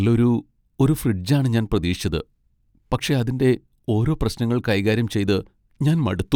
നല്ലൊരു ഒരു ഫ്രിഡ്ജ് ആണ് ഞാൻ പ്രതീക്ഷിച്ചത് , പക്ഷേ അതിന്റെ ഓരോ പ്രശ്നങ്ങൾ കൈകാര്യം ചെയ്ത് ഞാൻ മടുത്തു.